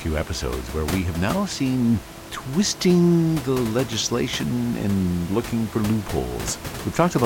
few episodes where we have now seen twisting the legislation and looking for loopholes. We've talked about